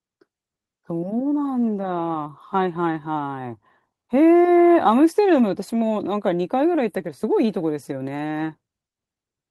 そうなんだ。はいはいはい。へえ、アムステルダム、私もなんか2回ぐらい行ったけど、すごいいいとこですよね。